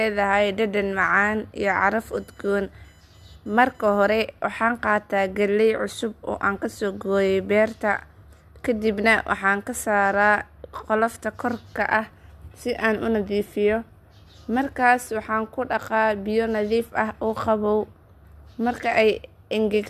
leedahay dhadhan macaan iyo caraf udgoon. Marka hore waxaan qaataa galleey cusub oo aan ka soo gooyay beerta. Kadibna waxaan ka saaraa qolofta korka ka ah si aan u nadiifiyo. Markaas waxaan ku dhaqaa biyo nadiif ah oo qabow. Marka ay engegto